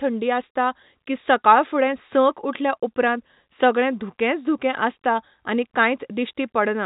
थंडी आसता की सकाळ फुडें संक उठल्या उपरांत सगळें धुकेंच धुकें आसता आनी कांयच दिश्टी पडना.